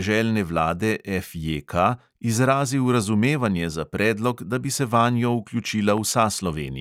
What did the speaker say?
deželne vlade FJK izrazil razumevanje za predlog, da bi se vanjo vključila vsa slovenija.